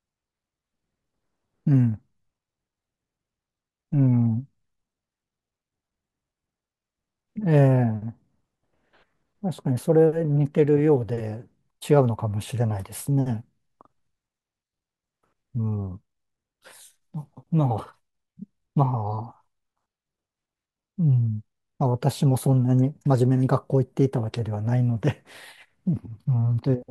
うん。うん。ええ。確かにそれ似てるようで違うのかもしれないですね。うん。まあ、まあ、うん。まあ、私もそんなに真面目に学校行っていたわけではないので、うん、うんで、